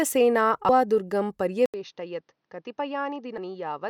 आङ्ग्लसेना औवा दुर्गं पर्यवेष्टयत् कतिपयानि दिनानि यावत्